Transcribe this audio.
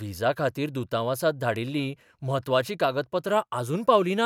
व्हिसाखातीर दुतावासांत धाडिल्लीं म्हत्वाचीं कागदपत्रां आजून पावलीं नात?